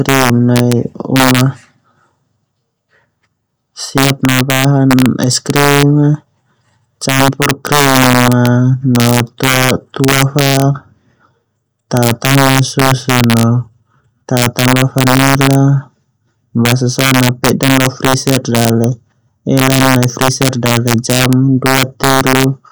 nai uma, siap na bahan es krim a, campur krim no tua fa, tao tamba susu no, tao tambah vanila, basa so na pedan lo freezee dale, elan nai frezeer dale jam dua telu